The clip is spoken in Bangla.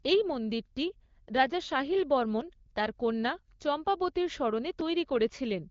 এই মন্দিরটি রাজা সাহিল বর্মণ তার কন্যা চম্পাবতীর স্মরণে তৈরি করেছিলেন।